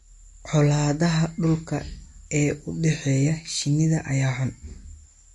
Colaadaha dhulka ee u dhexeeya shinnida ayaa xun.